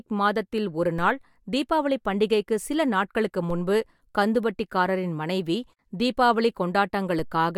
மாதத்தில் ஒரு நாள், தீபாவளி பண்டிகைக்கு சில நாட்களுக்கு முன்பு, கந்துவட்டிக்காரரின் மனைவி தீபாவளி கொண்டாட்டங்களுக்காக